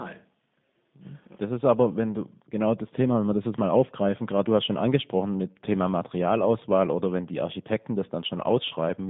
Das ist aber, wenn du genau das Thema, wenn wir das jetzt mal aufgreifen, gerade du hast schon angesprochen mit Thema Materialauswahl oder wenn die Architekten das dann schon ausschreiben,